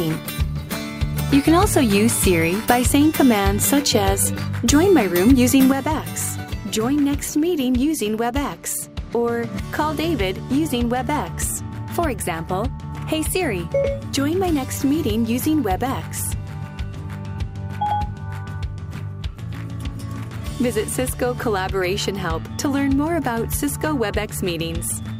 You can also use Siri by saying commands such as Join my room using WebEx, Join next meeting using WebEx, or Call David using WebEx. For example, Hey Siri, join my next meeting using WebEx. Visit Cisco Collaboration Help to learn more about Cisco WebEx meetings.